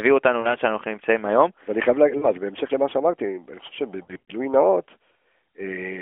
הביאו אותנו שאנחנו נמצאים היום. ואני חייב להגיד, אז בהמשך למה שאמרתי, אני חושב שבגילוי נאות, אמ,